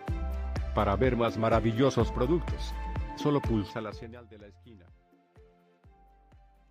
Para ver más maravillosos productos, solo pulsa la señal de la esquina.